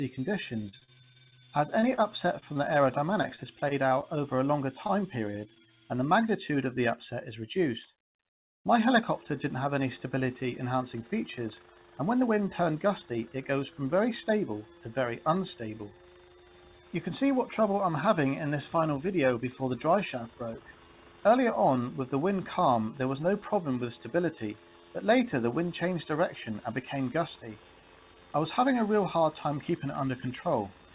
conditions, as any upset from the aerodynamics is played out over a longer time period and the magnitude of the upset is reduced. My helicopter didn't have any stability enhancing features and when the wind turned gusty it goes from very stable to very unstable. You can see what trouble I'm having in this final video before the drive shaft broke. Earlier on, with the wind calm, there was no problem with stability, but later the wind changed direction and became gusty. I was having a real hard time keeping it under control,